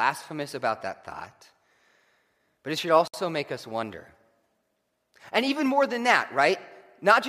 blasphemous about that thought. But it should also make us wonder. And even more than that, right? Not